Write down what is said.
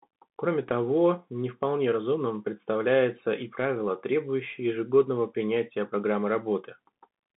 Кроме того, не вполне разумным представляется и правило, требующее ежегодного принятия программы работы.